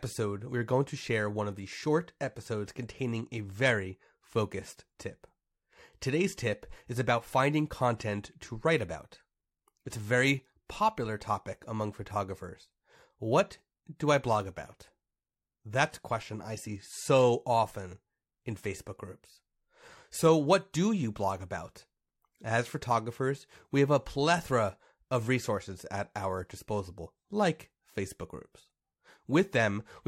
episode, we are going to share one of these short episodes containing a very focused tip. Today's tip is about finding content to write about. It's a very popular topic among photographers. What do I blog about? That question I see so often in Facebook groups. So, what do you blog about? As photographers, we have a plethora of resources at our disposal, like Facebook groups. With them, we